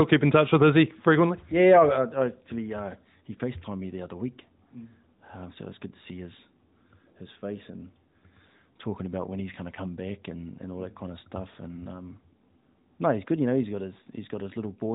keep in touch with Izzy frequently? Yeah, I, I actually, uh, he FaceTimed me the other week. Mm. Um, so it's good to see his his face and talking about when he's going to come back and, and all that kind of stuff. And um, no, he's good. You know, he's got his he's got his little boy